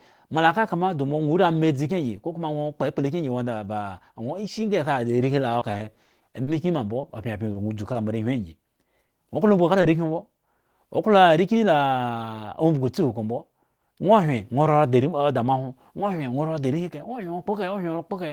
mo ala ka kama dzu mbo ŋwo la rii amadzi kyin angyi kokoma ŋwo kpo ekplakyin angyin gŋo da ba ŋwo ishi nga sa da arehi la wo ka he emekyin ma mbo opyapyan gŋo dzu kah mo arehwin angyin ŋwo klo umbugu kala arekyin, ŋwo klo arekyin la umbugu tsi kuku mbo, ŋwo hyen ŋwo rara daram ra da moahwon ŋwo hyen rara arehi kahe ŋwo hyen ŋwo kpo kahe, ŋwo hyen ŋwo kpo kahe